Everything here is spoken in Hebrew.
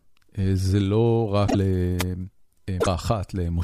זה לא רק למשרה אחת, למושל